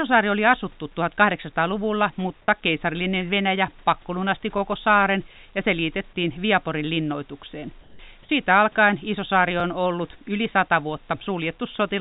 Isosaari oli asuttu 1800-luvulla, mutta keisarillinen Venäjä pakkolunasti koko saaren ja se liitettiin Viaporin linnoitukseen. Siitä alkaen Isosaari on ollut yli sata vuotta suljettu